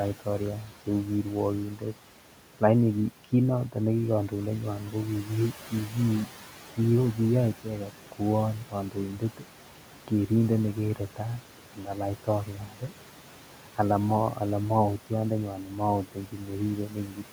laitoriat cheu kiruokinde lakini ki noton nekikondoindenywan ko kiki koyoe icheket kouwan kondoidet Kerindet nekere tai ana laitoriat tii ana mootyo ndenywan nemootenyin en neribe nekikitiyengee